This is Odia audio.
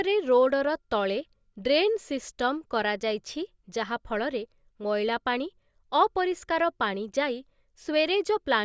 ରୋଡ଼ର ତଳେ ଡ୍ରେନ୍ ସିଷ୍ଟମ କରାଯାଇଛି ଯାହା ଫଳରେ ମଇଳା ପାଣି, ଅପରିଷ୍କାର ପାଣି ଯାଇ ସ୍ୱେରେଜ